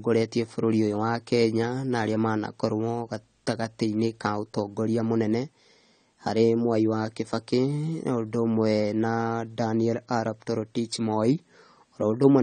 matongoretie bũrũri ũyũ wa Kenya na arĩa manakorwo gatagatĩ-inĩ ka ũtongoria mũnene, harĩ Mwai wa Kibakĩ o ũndũ ũmwe na Daniel Arap Torotich Moi, oro ũndũ ũmwe